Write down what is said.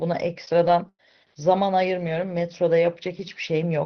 buna ekstradan zaman ayırmıyorum. Metroda yapacak hiçbir şeyim